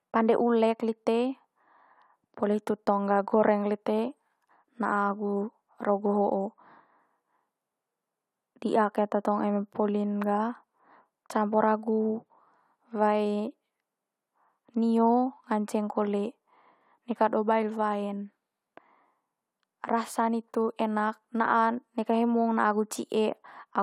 pande ulek lite poli hitu tong gah goreng lite na'a agu rogo ho'o. Di'a keta tong eme poli'n gah campur agu wae nio nganceng kole neka do bail wae'n. Rasa'n hitu enak na'a neka hemong na'a agu ci'e